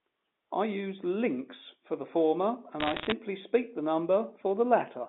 I use "links" for the former and I simply speak the number for the latter.